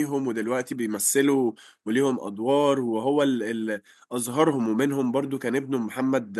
ودلوقتي بيمثلوا وليهم أدوار وهو ال- اللي أظهرهم ومنهم برضو كان ابنه محمد